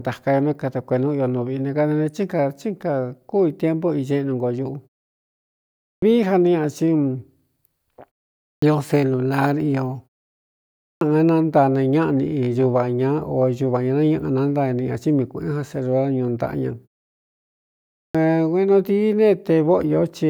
ntaka ño né kada kueꞌ nú io nu viꞌine kada ne chí kā cí kakú itiempú iñeꞌnu nkō ñuꞌu vevií ja ni ñaꞌa cí ió celular io ñáꞌa é nantaa ne ñáꞌa ni i ñuvā ña o ñuvā ña nañaꞌa nantaa niñā cí míi uēꞌén ja seruado ñuꞌ ntaꞌa guenu dii ne te vóꞌo ó chi